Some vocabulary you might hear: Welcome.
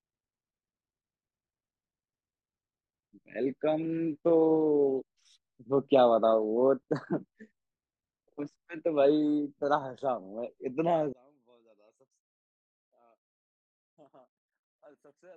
welcome तो वो क्या बताओ वो उसमें तो भाई इतना हंसा हूं मैं इतना हंसा हूं बहुत ज्यादा सबसे आ, और सबसे